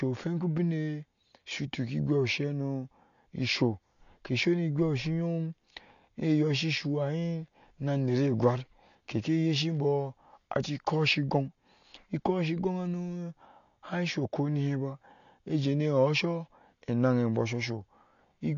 hano iso ke soni gweoshiyom eyoshi shiwayin shigon, ikɔɔshi gon hano haso ko iniheba ajene yhoshe enanheybɔ saso